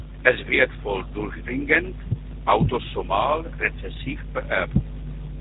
Es wird voll durchdringend, autosomal rezessiv vererbt.